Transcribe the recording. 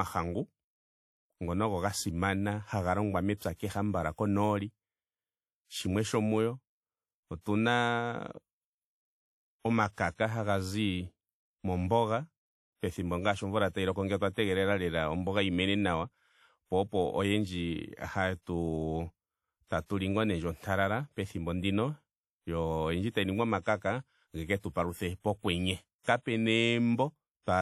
momahangu. ngono ogo ga simana haga longwa mepya kehe hambala konooli. shimwe shomuyo. Otuna omakaka hagazi momboga. pethimbo ngaashi omvula tayi loko ngeya otwa tegelela lela omboga yi mene nawa. Po opo oyendji hatu. tatu li ngaa nee ndji ontalala pethimbo ndino. yo oyindji tayi ningwa omakaka geke tu paluthe pokwenye. Kapena egumbo yo